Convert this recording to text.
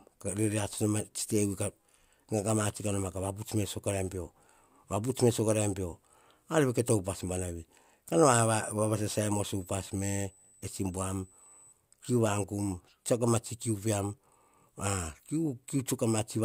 Ka rereats a tsi te vui, ka gagama ka vaputs me sakoraim pio, vaputs e sakoraim peo. ar a kita upas buanavi. Kan va sasaimoso upas me, etsi buam, kiu vagum, tsiako a ma tsi kiu pean, kiu tsuk ama tsi